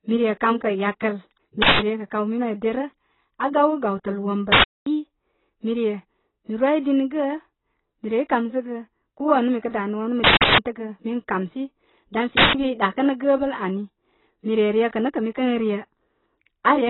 mi re kamkə' yakəl mi re rekə kaw minu ai derə. A'a gāwgə' gāwtəl wo'mbəl nə i. mi re mi rwidini gə. Mi rei kamsəgə ko wanu mi kə danə mi re gontə gə mi kamsi dan sə i bə i ɗakənə gə bəl ani. Mi re re kə' nə kə', mi kən re aa ryə